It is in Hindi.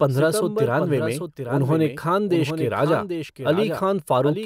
सितंबर पंद्रह सौ तिरानवे में, उन्होंने खानदेश के राजा, अली